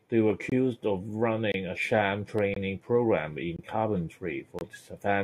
They were accused of running a sham training program in carpentry for disadvantaged